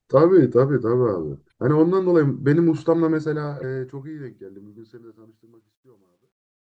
Tabii tabii tabii abi. Hani ondan dolayı benim ustamla mesela e, çok iyi denk geldi. Bugün seni de tanıştırmak istiyorum abi.